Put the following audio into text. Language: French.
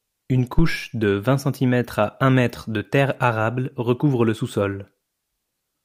Une couche de vingt centimètres à un mètre de terre arable recouvre le sous-sol.